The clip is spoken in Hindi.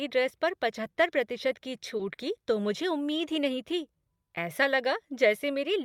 ड्रेस पर पचहत्तर प्रतिशत की छूट की तो मुझे उम्मीद ही नहीं थी। ऐसा लगा जैसे मेरी